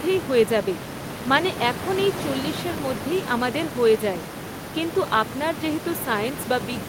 মধ্যেই হয়ে যাবে, মানে এখন এই চল্লিশের মধ্যেই আমাদের হয়ে যায়, কিন্তু আপনার যেহেতু সায়েন্স বা বিজ্ঞান